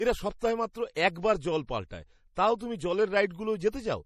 এরা সপ্তাহে মাত্র একবার জল পাল্টায়, তাও তুমি জলের রাইডগুলোয় যেতে চাও?